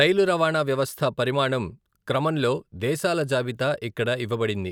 రైలు రవాణా వ్యవస్థ పరిమాణం క్రమంలో దేశాల జాబితా ఇక్కడ ఇవ్వబడింది.